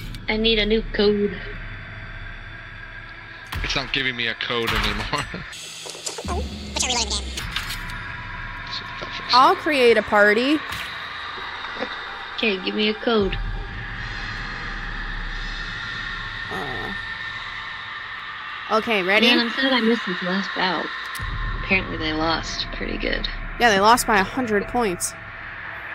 I need a new code. It's not giving me a code anymore. Uh -oh. Which are reloading the game. I'll create a party. Okay, give me a code. Uh. Okay, ready? Man, I'm sad I missed this last bout. Apparently they lost pretty good. Yeah, they lost by 100 points.